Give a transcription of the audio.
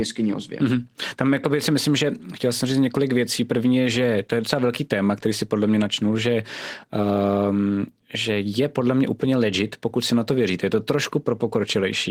jeskyni ozvě. Mm-hmm. Tam jakoby si myslím, že chtěl jsem říct několik věcí. První je, že to je docela velký téma, který si podle mě načnul, že um, že je podle mě úplně legit, pokud si na to věříte. Je to trošku propokročilejší,